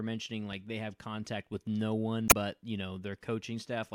mentioning like they have contact with no one but you know their coaching staff.